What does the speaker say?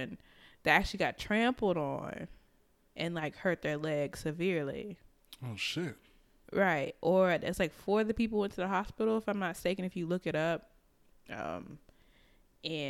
that actually got trampled on and like hurt their leg severely. Oh shit. Right. Or it's like four of the people went to the hospital, if I'm not mistaken, if you look it up. Um,